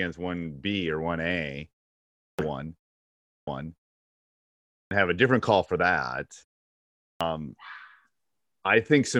against one B or one A, uh-huh. one, have a different call for that. Yeah. Um, I think some